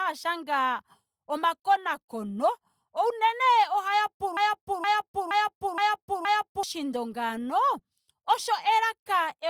haya shanga omakonakono. unene ohaya pulwa oshindonga ano olyo elaka